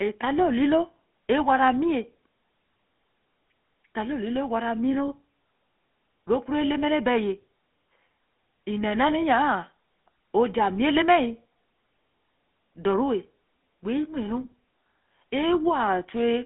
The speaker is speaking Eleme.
etale oli e wa ra mi a terle oli loo ra ku edbme ne ojoda mmi eleme do ru wen, were wen ru e-we a-chun